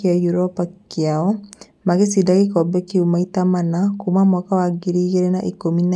kĩa Europa kĩao, magĩcida gĩkombe kĩũ maita mana kuma mwaka wa ngiri igĩrĩ na ikũmi na